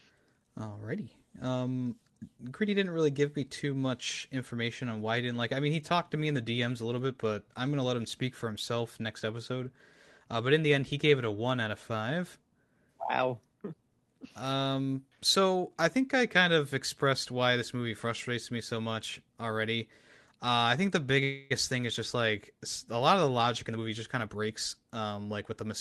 Alrighty. Um, Greedy didn't really give me too much information on why he didn't like. I mean, he talked to me in the DMs a little bit, but I'm gonna let him speak for himself next episode. Uh, but in the end, he gave it a one out of five. Wow. um. So I think I kind of expressed why this movie frustrates me so much already. Uh, I think the biggest thing is just like a lot of the logic in the movie just kind of breaks um, like with the